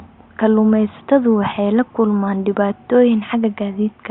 kalluumaysatadu waxay la kulmaan dhibaatooyin xagga gaadiidka